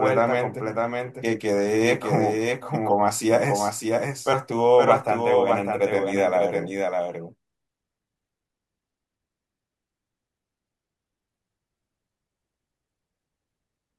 vuelta completamente que quedé como, ¿y cómo hacía eso? Pero estuvo bastante buena, entretenida, la verdad.